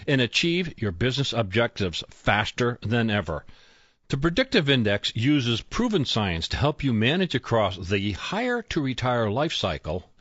and achieve your business objectives faster than ever. The Predictive Index uses proven science to help you manage across the hire to retire life cycle